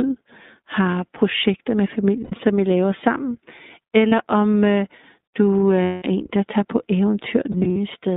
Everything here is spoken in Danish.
ud, har projekter med familien, som I laver sammen, eller om øh, du er en, der tager på eventyr nye steder,